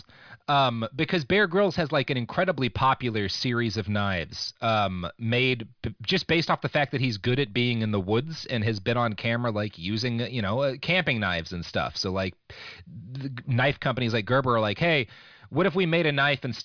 um, because Bear Grylls has like an incredibly popular series of knives um, made b- just based off the fact that he's good at being in the woods and has been on camera like using you know uh, camping knives and stuff. So like knife companies like Gerber are like, hey what if we made a knife and